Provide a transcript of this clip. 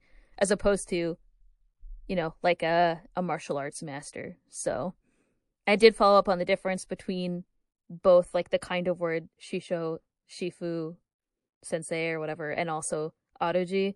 as opposed to, you know, like a a martial arts master. So, I did follow up on the difference between both, like the kind of word shisho, shifu, sensei or whatever, and also Aruji.